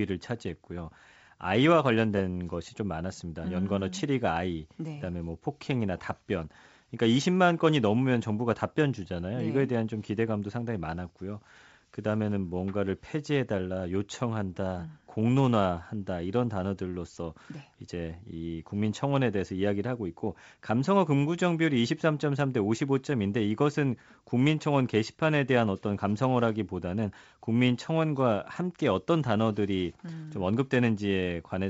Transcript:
차지했고요. 아이와 관련된 것이 좀 많았습니다. 음. 연관어 7위가 아이, 네. 그다음에 뭐 폭행이나 답변. 그러니까 20만 건이 넘으면 정부가 답변 주잖아요. 네. 이거에 대한 좀 기대감도 상당히 많았고요. 그 다음에는 뭔가를 폐지해달라, 요청한다, 음. 공론화한다 이런 단어들로서 네. 이제 이 국민 청원에 대해서 이야기를 하고 있고 감성어 금구정 비율이 23.3대 55점인데 이것은 국민 청원 게시판에 대한 어떤 감성어라기보다는 국민 청원과 함께 어떤 단어들이 음. 좀 언급되는지에